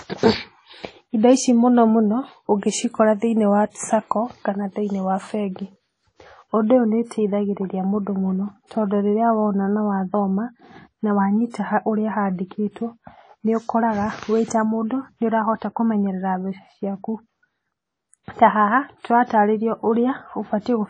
Indo ici mũno mũno ũngĩcikora thĩiniĩ wa sacco kana thĩiniĩ wa bengi. Ũndũ ũyũ nĩ iteithagĩrĩria mũndũ mũno, tondũ rĩrĩa wona na wathoma na wanyita ũrĩa handĩkĩtwo nĩ ũkoraga wĩ ta mũndũ nĩũrahota kũmenyerera mbeca ciaku. Ta haha tũratarĩrio ũrĩa ũbatiĩ